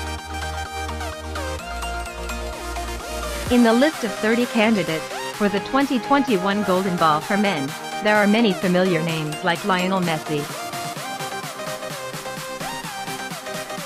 In the list of 30 candidates for the 2021 Golden Ball for Men, there are many familiar names like Lionel Messi,